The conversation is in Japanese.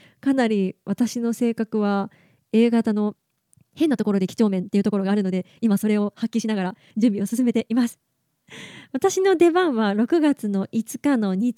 かなり私の性格は A 型の変なところで几帳面っていうところがあるので今それを発揮しながら準備を進めています。私の出番は6月の5日の日